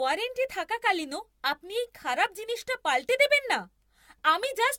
Warranty থাকাকালীনও আপনি এই খারাপ জিনিসটা পাল্টে দেবেন না? আমি জাস্ট